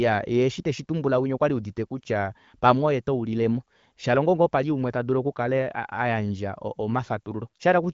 iya yee eshi teshitumbula winya okwali eudite kutya pamwe oye taulilemo shalongo ngoo pali umwe alitadulu okukala ayandja omafatululo oshahala